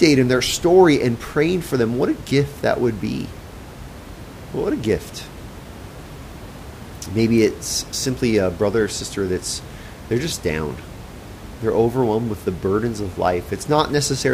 and their story and praying for them. What a gift that would be. What a gift. Maybe it's simply a brother or sister that's, they're just down they're overwhelmed with the burdens of life. It's not necessarily